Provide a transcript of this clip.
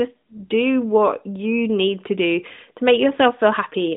just do what you need to do to make yourself feel happy